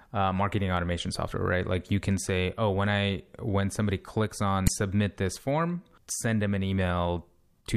uh, marketing automation software, right? Like you can say, oh, when I when somebody clicks on submit this form, send them an email two